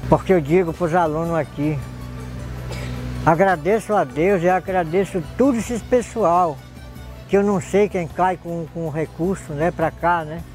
Porque eu digo para os alunos aqui, agradeço a Deus e agradeço todo esse pessoal, que eu não sei quem cai com, com recurso, né, para cá, né?